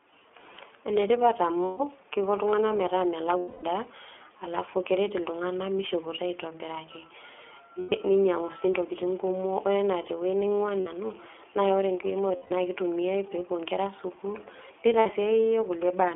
Ene tipat amu kiko iltung'anak metaa melau endaa halafu kiko iltung'anak keret iltung'anak mishopoto aitobiraki ninyang'u sii ntokiting' kumok ore ewueji naing'ua nanu wore enkiremore nakitumai pepuo nkera sukul nitasi akeyie nkulie